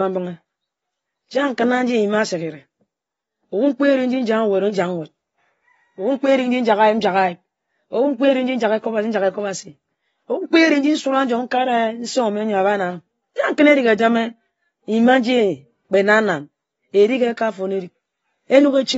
oyebe-mbinghe. Chang n kǝn nji lyi-ma segere. O-bu mkpi erig nji njak nwut, njak nwut, o-bu mkpi erig-n jak ayib, njak ayib, obu mkpi erig njak ekwa basi, n-jak ekwa-basi, o-bu mkpi erig nji sora njam nkare n-so-meh yor abha na-meh. Chang nkǝn-na erig ejame i-yima nji kpe-nan-nan. Erig eka fon erig. enok eching